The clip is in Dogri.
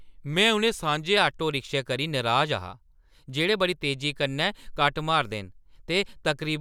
में उ'नें सांझे आटोएं करी नराज हा जेह्ड़े बड़ी तेजी कन्नै कट्ट मारदे न ते तकरीबन